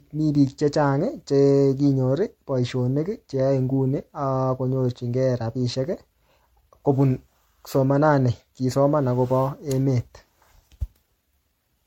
Mii biik chechang, che kinyor boisonik cheyae nguni, akonyorchikei rabisiek kobun somanat nii, kisoman akobo emet